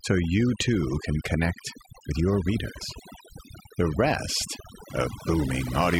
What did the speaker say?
so you too can connect with your readers. The rest, a booming